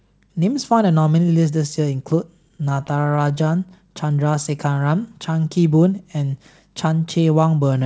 names found in the nominees' list this year include Natarajan Chandrasekaran Chan Kim Boon and Chan Cheng Wah Bernard